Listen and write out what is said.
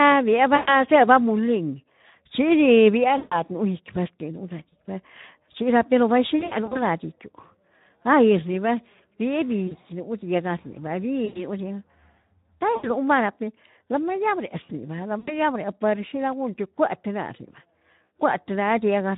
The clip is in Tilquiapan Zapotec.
biaba seba bulinmg, chiri bielaꞌa nuꞌli parki nulichbka chiraꞌa pero bashiꞌliaꞌ noolaꞌ, ayixibaꞌa, bibi yodiagaꞌshni babii chiocheꞌn, taꞌalo malaꞌpe lamayaꞌbre lamayaꞌbre per shera goncho kwatrnaribaꞌa, kwatriniejaribaꞌ